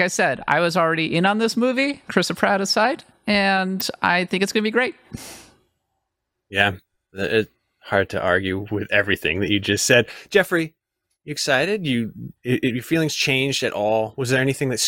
I said, I was already in on this movie, Chris Pratt aside, and I think it's going to be great. Yeah, it's hard to argue with everything that you just said, Jeffrey. You excited? You it, your feelings changed at all? Was there anything that